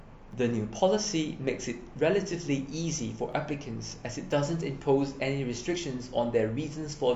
the new policy makes it relatively easy for applicants as it doesn't impose any restrictions on their reasons for